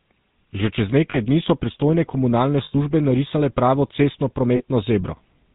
Že čez nekaj dni so pristojne komunalne službe narisale pravo cestnoprometno zebro.